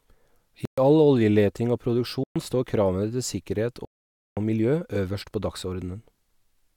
I all oljeleting og -produksjon står kravene til sikkerhet og miljø øverst på dagsordenen.